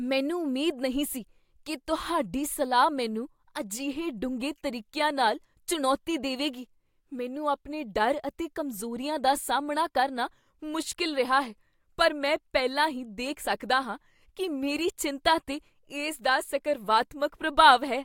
ਮੈਨੂੰ ਉਮੀਦ ਨਹੀਂ ਸੀ ਕੀ ਤੁਹਾਡੀ ਸਲਾਹ ਮੈਨੂੰ ਅਜਿਹੇ ਡੂੰਘੇ ਤਰੀਕਿਆਂ ਨਾਲ ਚੁਣੌਤੀ ਦੇਵੇਗੀ! ਮੈਨੂੰ ਆਪਣੇ ਡਰ ਅਤੇ ਕਮਜ਼ੋਰੀਆਂ ਦਾ ਸਾਹਮਣਾ ਕਰਨਾ ਮੁਸ਼ਕਲ ਰਿਹਾ ਹੈ, ਪਰ ਮੈਂ ਪਹਿਲਾਂ ਹੀ ਦੇਖ ਸਕਦਾ ਹਾਂ ਕੀ ਮੇਰੀ ਚਿੰਤਾ 'ਤੇ ਇਸ ਦਾ ਸਕਰਵਾਤਮਕ ਪ੍ਰਭਾਵ ਹੈ।